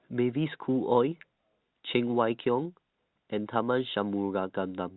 Mavis Khoo Oei Cheng Wai Keung and Tharman